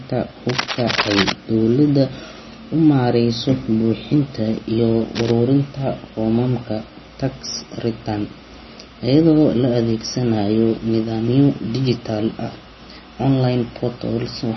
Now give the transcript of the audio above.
habka ay dowladda u maareyso buuxinta iyo ururinta foomamka tax return. Iyadoo la adeegsanayo nidaamyo dijitaal ah sida online portals,